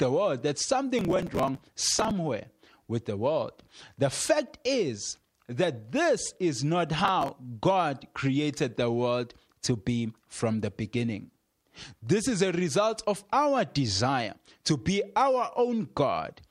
the world, that something went wrong somewhere with the world. The fact is that this is not how God created the world to be from the beginning. This is a result of our desire to be our own God